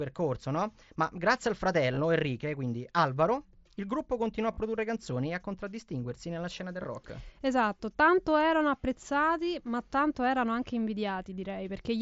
percorso, no? Ma grazie al fratello Enrique, quindi Alvaro, il gruppo continuò a produrre canzoni e a contraddistinguersi nella scena del rock. Esatto, tanto erano apprezzati, ma tanto erano anche invidiati, direi, perché gli